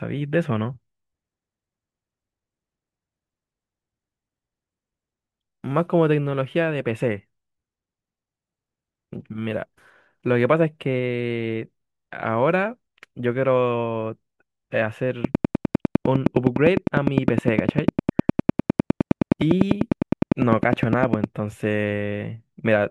sabís de eso, no? Más como tecnología de PC. Mira, lo que pasa es que ahora yo quiero eh, hacer un upgrade a mi PC, ¿cachai? Y no cacho nada, pues entonces, mira,